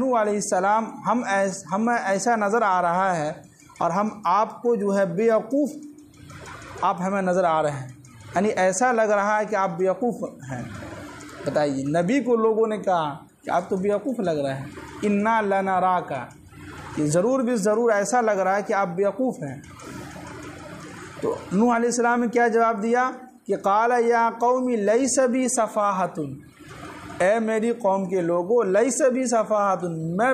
नू सलाम हम ऐस हमें ऐसा नज़र आ रहा है और हम आपको जो है बेवकूफ़ आप हमें नज़र आ रहे हैं यानी ऐसा लग रहा है कि आप बेवकूफ़ हैं बताइए नबी को लोगों ने कहा कि आप तो बेवकूफ़ लग रहे हैं इन्ना लनरा का कि ज़रूर भी ज़रूर ऐसा लग रहा है कि आप बेवकूफ़ हैं तो नू सलाम ने क्या जवाब दिया कि काल या कौमी लई सभी सफ़ाहतुन ए मेरी कौम के लोगों लई सभी सफ़ाहतुन मैं